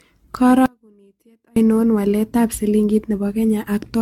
Karogunitiet ainon walaetap silingit ne po kenya ak